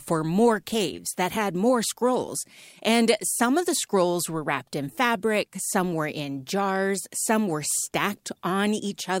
for more caves that had more scrolls. And some of the scrolls were wrapped in fabric, some were in jars, some were stacked on each